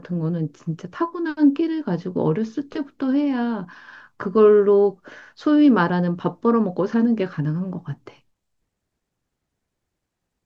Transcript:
같은 거는 진짜 타고난 끼를 가지고 어렸을 때부터 해야 그걸로 소위 말하는 밥 벌어먹고 사는 게 가능한 것 같아.